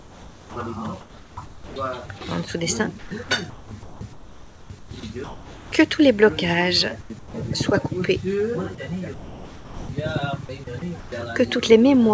En dessous des seins. Que tous les blocages soient coupés que toutes les mémoires,